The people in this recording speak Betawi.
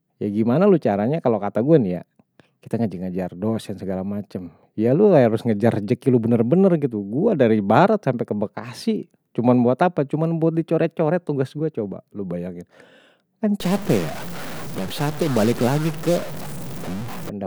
ya gimana lu caranya, kalau kata gue nih ya, kita ngaji-ngajar dosen segala macem. Ya lu gak harus ngejar rejeki lu bener-bener gitu, gue dari barat sampai ke bekasi, cuman buat apa cuman buat dicoret-coret tugas gue coba, lu bayangin, kan capek ya, bab satu balik lagi ke